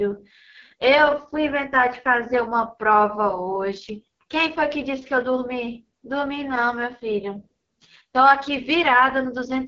Eu fui inventar de fazer uma prova hoje. Quem foi que disse que eu dormi? Dormi não, meu filho. Tô aqui virada no